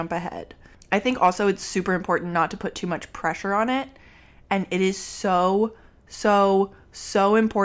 jump ahead. I think also it's super important not to put too much pressure on it. And it is so, so, so important